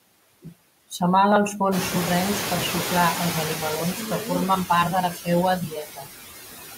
S'amaga als fons sorrencs per xuclar els animalons que formen part de la seua dieta.